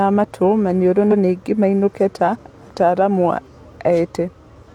ya matũ, maniũrũ ningĩ moĩkaine ta ataaramu a ent